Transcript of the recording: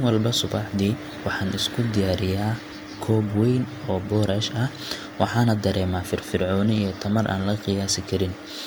walba subaxdii, waxaan isku diyaariyaa koob weyn oo boorash ah, waxaana dareemaa firfircooni iyo tamar aan la qiyaasi karin.